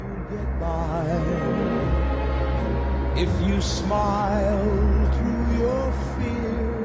Goodbye. If you smile,